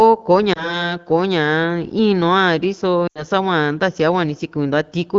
ko ´ña ko´ñaa in nua ri´so sahua ntasia hua ni sikuintuva tiku